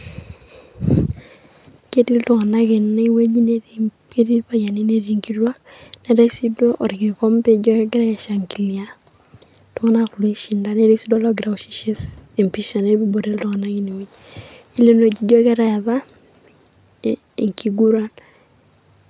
Ketii iltung'anak ene wueji, ketii ilpayiani netii enkituak, nemetii sii duo oekikompe ogira aishangilia iltung'anak kulo oishinda netii sii duo oogirae aaawoshoki esimu empisha nebore iltung'anak ine weuji. Ore ene wueji ejio keetae apa, egiguran